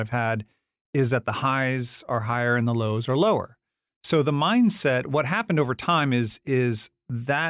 I've had is that the highs are higher and the lows are lower. So the mindset, what happened over time is is that